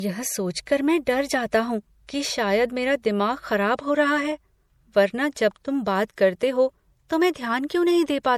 यह सोच कर मैं डर जाता हूँ कि शायद मेरा दिमाग खराब हो रहा है, वरना जब तुम बात करते हो तो मैं ध्यान क्यों नहीं दे